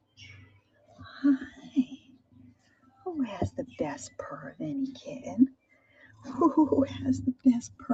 Hi. Who has the best purr of any kitten? Who has the best